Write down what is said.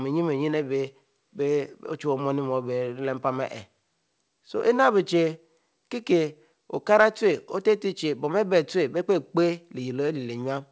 bieyen-bieyen abieh bierileh-bieshe, ochuwue o'mur-omur leh mpan abieh okara